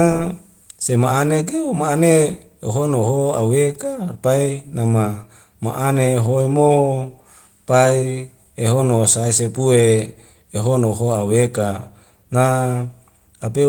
Na sema ane ke uma ane ehono oho aweka pai nama ma'ane hoimo pae yehono sae sepue yahono howa aweka na ape